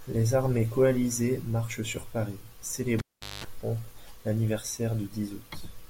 Les armées coalisées marchent sur Paris : célébrons pompe l'anniversaire du dix août.